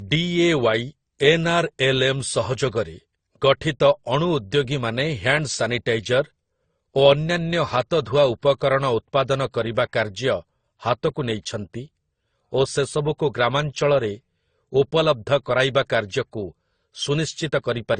D. A. Y. N. R. L. M. ସହଯୋଗରେ ଗଠିତ ଅଣୁ-ଉଦ୍ୟୋଗୀମାନେ ହ୍ୟାଣ୍ଡ୍ ସାନିଟାଇଜର୍ ଓ ଅନ୍ୟାନ୍ୟ ହାତଧୁଆ ଉପକରଣ ଉତ୍ପାଦନ କରିବା କାର୍ଯ୍ୟ ହାତକୁ ନେଇଛନ୍ତି ଓ ସେସବୁକୁ ଗ୍ରାମାଞ୍ଚଳରେ ଉପଲବ୍ଧ କରାଇବା କାର୍ଯ୍ୟକୁ ସୁନିଶ୍ଚିତ